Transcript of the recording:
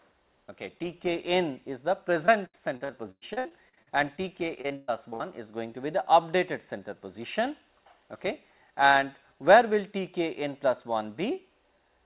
Okay, TKN is the present center position and TKN plus 1 is going to be the updated center position. Okay, and where will TKN plus 1 be?